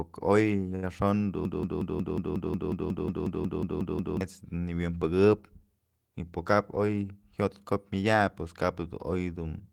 pok oy yajxon du manyt's dun nëwi'inpëkëp y pë kap oy jyot kop myëdak pues kap du oy